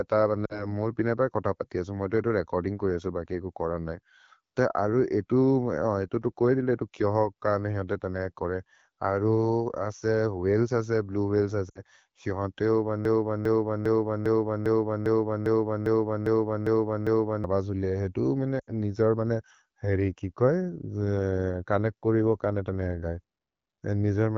एत मने मोर् पिनेपरे कोथपते असु, मने तु एतु रेचोर्दिन्ग् कोरे असु, बकि एकु कोरन् नै। ते अरु एतु, एतु तु कोइ दिले, एतु किओहोक् काने, सेहोन्ते तने कोरे। अरु असे, व्हलेस् असे, ब्लुए व्हलेस् असे, सेहोन्ते जो मने, हबसु लेइ हेतु, निजोर् मने हेरि कि कोइ, काने कोरि बो काने तने गै। निजोर्